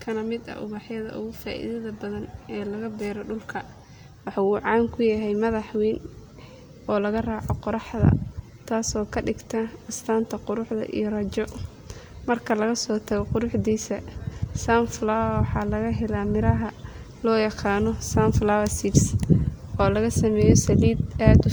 kana mid ah ubaxyada ugu faa’iidada badan ee laga beero dhulka. Waxa uu caan ku yahay madax weyn oo la raaca qoraxda, taasoo ka dhigta astaan qurux iyo rajo. Marka laga soo tago quruxdiisa, sunflower waxaa laga helaa miraha loo yaqaan sunflower seeds oo laga sameeyo saliid aad u